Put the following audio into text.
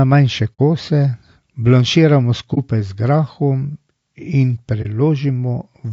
na manjše kose, blanširamo skupaj z grahom in preložimo